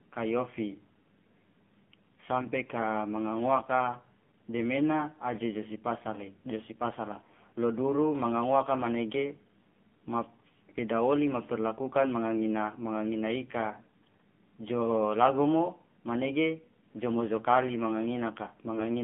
kaiofi sampe ka manga ngoaka demena aje josi pasale josi pasala lo duru manga ngoaka menege ma beda oli ja perlakukan manga ngina manga ngina ika jo lagomo manege jo mojokali manga nginaka manga ngina